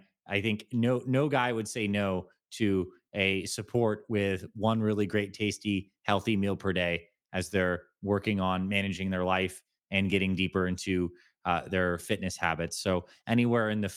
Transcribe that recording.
i think no no guy would say no to a support with one really great tasty healthy meal per day as they're working on managing their life and getting deeper into uh, their fitness habits so anywhere in the